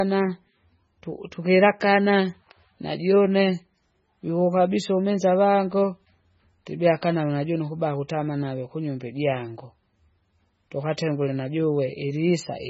tu- tukilakana, najune, juku kabisa uminza vango, nddibyakanawu najune ukuba kutama nave kunyumba ijangu, ndukatengule najuve ilisa